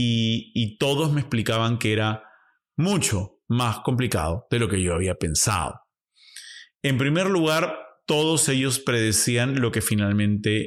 y todos me explicaban que era mucho más complicado de lo que yo había pensado. En primer lugar, todos ellos predecían lo que finalmente